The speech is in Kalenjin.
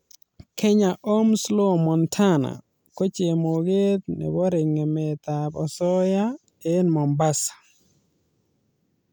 Kenya Ohms law montana, ko chemoget neborye ngemet ab asoya eng mombasa kenya.